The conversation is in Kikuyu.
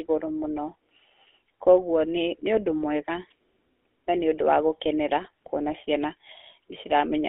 igũrũ mũno. Koguo nĩ nĩ ũndũ mwega na nĩ ũndũ wa gũkenera, kuona ciana nĩ ciramenya